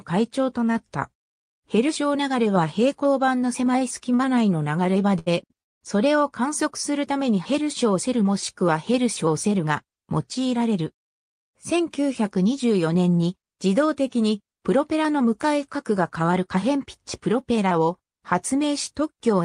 会長となった。ヘルショー流れは平行板の狭い隙間内の流れ場で、それを観測するためにヘルショーセルもしくはヘルショーセルが用いられる。1924年に自動的にプロペラの向かい角が変わる可変ピッチプロペラを発明し特許を